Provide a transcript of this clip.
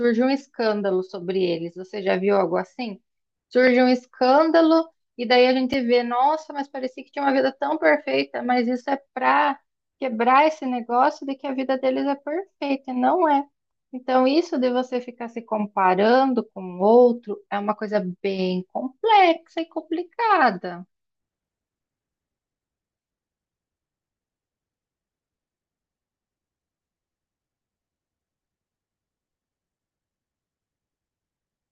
surge um escândalo sobre eles. Você já viu algo assim? Surge um escândalo, e daí a gente vê, nossa, mas parecia que tinha uma vida tão perfeita, mas isso é pra quebrar esse negócio de que a vida deles é perfeita, e não é. Então, isso de você ficar se comparando com o outro é uma coisa bem complexa e complicada.